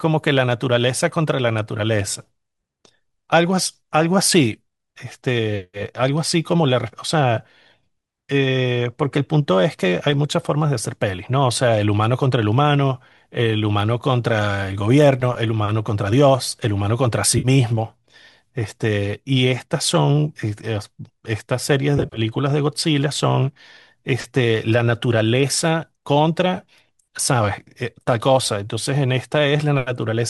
como que la naturaleza contra la naturaleza. Algo, as- algo así, este, eh, algo así como la, re- o sea, eh, porque el punto es que hay muchas formas de hacer pelis, ¿no? O sea, el humano contra el humano, el humano contra el gobierno, el humano contra Dios, el humano contra sí mismo. Este, y estas son, eh, eh, estas series de películas de Godzilla son este, la naturaleza contra, ¿sabes? Eh, tal cosa. Entonces, en esta es la naturaleza